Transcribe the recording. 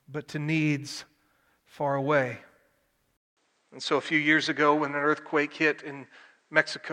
but to needs far away. And so, a few years ago, when an earthquake hit in Mexico,